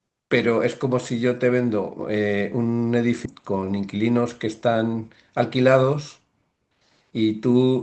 pero es como si yo te vendo eh, un edificio con inquilinos que están alquilados y tú...